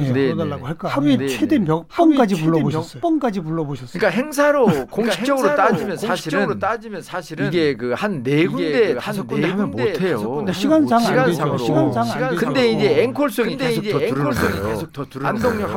불러달라고 할 거 아니에요. 네, 네, 네. 하루에 최대 몇 번까지 불러보셨어요? 그러니까 행사로 공식적으로 따지면 사실은 이게 그 한 네 군데 다섯 군데 하면 못 해요. 시간상 시간상으로. 어. 근데 이제 앵콜송이 계속 더들어오는 거예요.